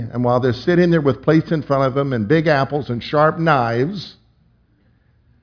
And while they're sitting there with plates in front of them and big apples and sharp knives,